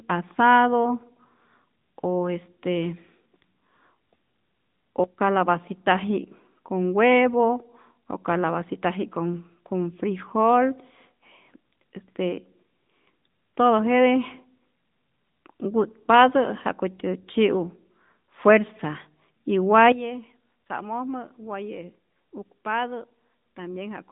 asado o este o calacitaji'k con huevo o calabacitaji'k con frijol, este todo jete nku'tpatä ja'kutyä tzyi'u fuerza y waye tza'mojmä waye ukpatä' tambien ja'ku